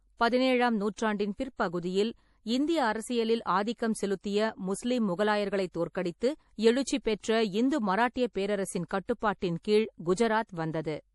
பதினேழாம் நூற்றாண்டின் பிற்பகுதியில், இந்திய அரசியலில் ஆதிக்கம் செலுத்திய முஸ்லீம் முகலாயர்களைத் தோற்கடித்து எழுச்சி பெற்ற இந்து மராட்டியப் பேரரசின் கட்டுப்பாட்டின் கீழ் குஜராத் வந்தது.